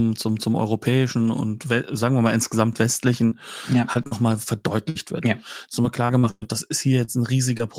zum, zum europäischen und sagen wir mal insgesamt westlichen ja. halt nochmal verdeutlicht wird. Ja. Dass nochmal klar gemacht wird, das ist hier jetzt ein riesiger